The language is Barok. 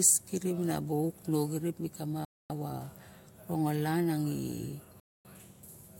auk